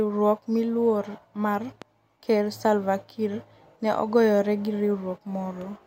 riwruok mmiluor mar ker Salva Kiir ne ogoyore gi riwruok moro